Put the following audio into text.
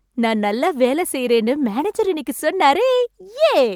நான் நல்லா வேலை செய்யுறேன்னு மேனேஜர் இன்னிக்குச் சொன்னாரே! யே!